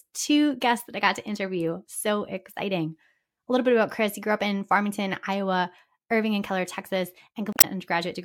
two guests that I got to interview. So exciting. A little bit about Chris. He grew up in Farmington, Iowa, Irving and Keller, Texas, and an undergraduate degree